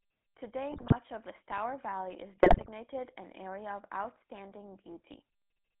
Today much of the Stour valley is designated an Area of Outstanding Beauty.